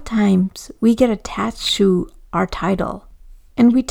times we get attached to our title. And we tend